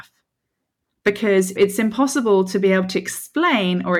because it's impossible to be able to explain or